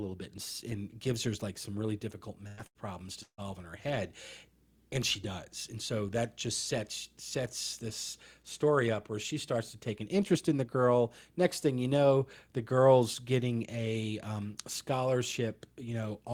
little bit and, and gives her like some really difficult math problems to solve in her head, and she does and so that just sets sets this story up where she starts to take an interest in the girl next thing you know the girl's getting a um, scholarship you know